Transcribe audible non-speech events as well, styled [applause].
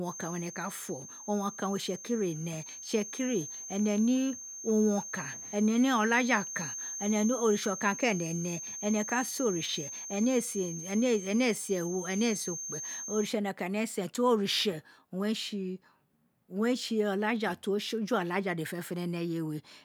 okan wẹnẹ ka fo owun okan wun itsekiri nẹ, itsekiri ẹnẹ ne [hesitation] oritse okan kẹrẹn ẹnẹ nẹ, ẹnẹ ka sen oritse ẹnẹ éé sen ewo, ẹnẹ éé sẹn okpe oritse nekan owun ẹnẹ sẹn ten oritse owun re tse own re tse olaja to fu olaja dede fẹnẹfẹnẹ ni eye we,